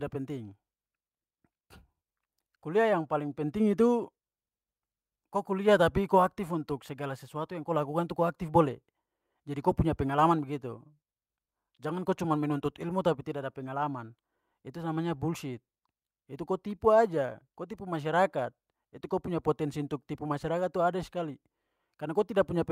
tidak penting. Kuliah yang paling penting itu ko kuliah tapi ko aktif untuk segala sesuatu yang ko lakukan itu ko aktif boleh. Jadi ko punya pengalaman begitu. Jangan ko cuma menuntut ilmu tapi tidak ada pengalaman. Itu namanya bullshit. Itu ko tipu aja. Kok tipu masyarakat. Itu ko punya potensi untuk tipu masyarakat tuh ada sekali. Karena ko tidak punya